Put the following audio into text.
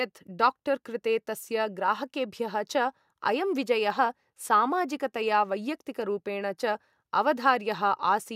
यत्, डाक्टर् कृते तस्य ग्राहकेभ्यः च अयं विजयः सामाजिकतया वैय्यक्तिकरूपेण च अवधार्यः आसीत्